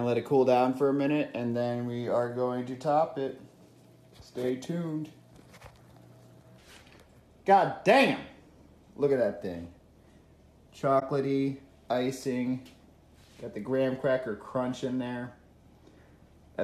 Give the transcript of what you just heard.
to let it cool down for a minute, and then we are going to top it. Stay tuned. God damn! Look at that thing. Chocolatey icing. Got the graham cracker crunch in there.